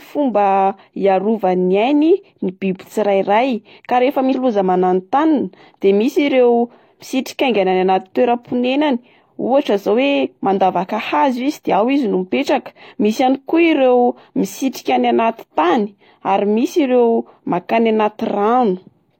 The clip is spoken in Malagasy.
fomba iarovany ny ainy ny biby tsirairay, ka rehefa loza mananontanina de misy ireo misitrika aingana any anaty toeram-ponenany ohatra zao oe mandavaka hazo izy de ao izy no mipetraka, misy ihany koa ireo misitrika any anaty tany, ary misy ireo makany anaty rano.